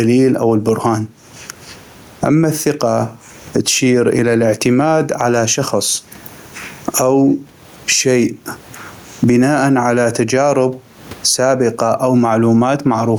الدليل أو البرهان. اما الثقة تشير إلى الاعتماد على شخص أو شي بناءا على تجارب سابقة أو معلومات